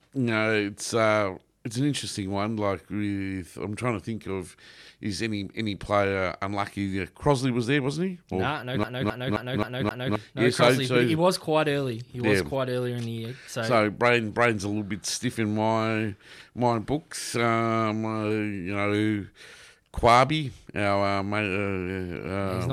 you know, it's. Uh, it's an interesting one. Like with, I'm trying to think of, is any any player unlucky? Crosley was there, wasn't he? Or, nah, no, no, no yeah, Crosley. So, so, he was quite early. He yeah. was quite earlier in the year. So, so brain brain's a little bit stiff in my my books. Um, uh, you know. Quabi, our uh, mate, uh, uh he's